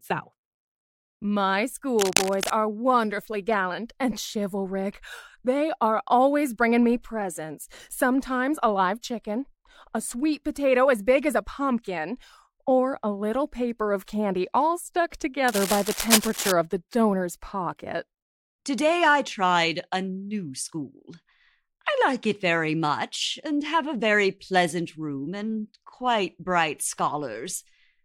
south. My schoolboys are wonderfully gallant and chivalric. They are always bringing me presents, sometimes a live chicken, a sweet potato as big as a pumpkin, or a little paper of candy all stuck together by the temperature of the donor's pocket. Today I tried a new school. I like it very much, and have a very pleasant room and quite bright scholars.